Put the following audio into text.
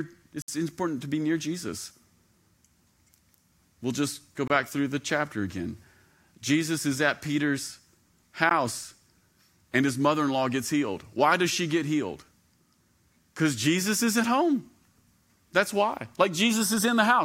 it's important to be near Jesus. We'll just go back through the chapter again. Jesus is at Peter's house and his mother in law gets healed. Why does she get healed? Because Jesus is at home. That's why. Like Jesus is in the house.